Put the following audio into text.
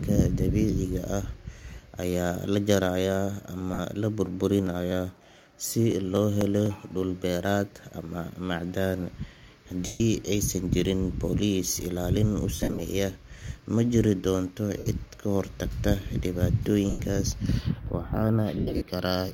dabiiciga ah ayaa la jarayaa ama la burburinayaa si loo helo dhul beereed ama macdan. Haddii aysan jirin police ilaalin u sameeya, ma jiri doonto cid ka hortagta dhibaatooyinkaas, waxaana dhici kara